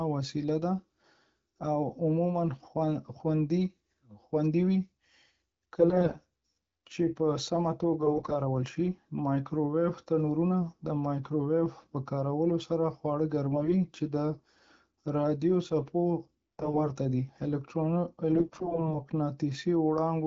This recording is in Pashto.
وسیله ده او عموما خوندي وي کله چې په سمه توګه وکارول شي. مایکروویو تنورونه د مایکروویو په کارولو سره خواړه ګرموي، چې د راډیو څپو ته ورته د الکترومقناطیسي وړانګو